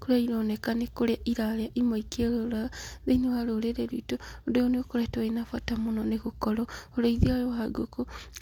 kũrĩa ironekana nĩ kũrĩa irarĩa imwe ikĩũrũraga, thĩiniĩ wa rũrĩrĩ rwitũ ũndũ ũyũ nĩ ũkoretwo wĩna bata mũno , nĩgũkorwo ũrĩithia ũyũ wa ngũkũ